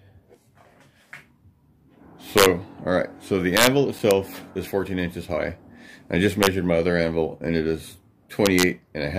So, all right, so the anvil itself is 14 inches high. I just measured my other anvil and it is 28 and a